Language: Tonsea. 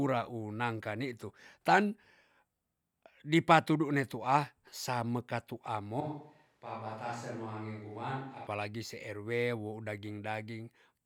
kura unangka ni tu. tan di patudu ne tu'a sameka tuamo pabatasen wangen kuman apalagi se rw wu daging daging